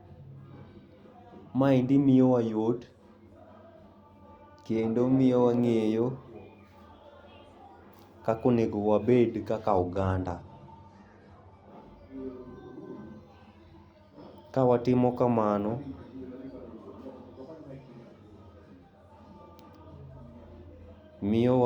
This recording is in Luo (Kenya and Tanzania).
Maendi miyo wa yot kendo miyo wang'eyo kaka onego wabed kaka oganda ka watimo kamano miyo